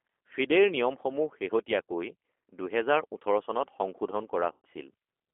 ফিডেৰ নিয়মসমূহ শেহতীয়াকৈ ২০১৮ চনত সংশোধন কৰা হৈছিল।